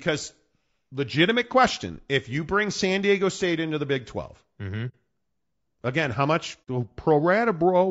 because, legitimate question, if you bring San Diego State into the Big 12, mm-hmm. again, how much? pro rata, bro.